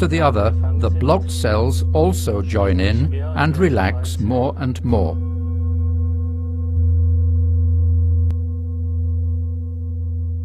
the other, the blocked cells also join in and relax more and more.